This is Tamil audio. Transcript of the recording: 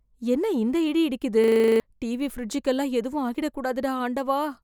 என்ன இந்த இடி இடிக்குது! டிவி, பிரிட்ஜுக்கெல்லாம் எதுவும் ஆகிடக்கூடாது டா ஆண்டவா!